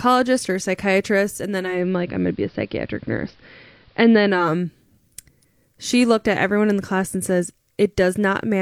psychologist or a psychiatrist, and then I'm like, I'm going to be a psychiatric nurse. And then um, she looked at everyone in the class and says, It does not